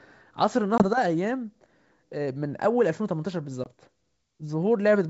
عصر النهضه ده ايام آه، من اول 2018 بالظبط ظهور لعبه